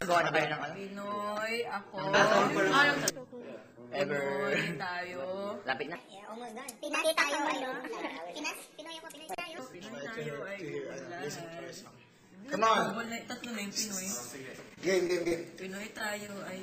Nakagawa na kayo ng ano? Pinoy ako. Ever. Pinoy tayo. Lapit na. Yeah, almost done. Pinas tayo. Pinas? Pinoy ako. Pinoy tayo. Pinoy tayo. Ay, Come on. Tatlo na yung Pinoy. Oh, game, game, game. Pinoy tayo. Ay,